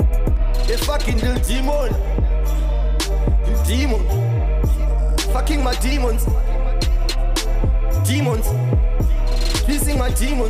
They fucking the demon, the demon, fucking my demons, demons, chasing my demons,